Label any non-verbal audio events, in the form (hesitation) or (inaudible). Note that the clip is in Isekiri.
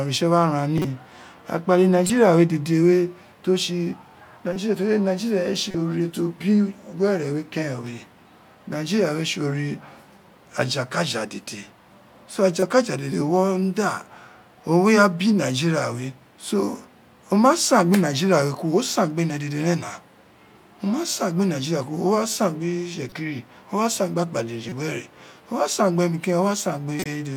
oritse wa ran ni, akpali nigeria we dede we to (hesitation) nigeria re tse ore to bi iwene we keren we nigeria re tse orea ajakaja dede, so ajakaja dede win onder o ma san gbe̱ maji na kura o san gbe ene dede ren now o ma san gbe nigeria kuro, o wa sa. gbe itse tiri o wa san gbe akpele iwere dede, o wa san gbe ni keren, o wa san gbe ene ti